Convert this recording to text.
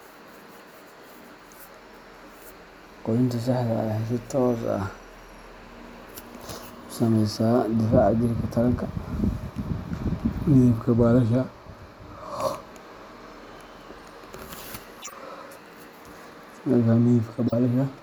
Quudinta saxda ah waxay si toos ah u saameysaa difaaca jirka, taranka, midabka baalasha, iyo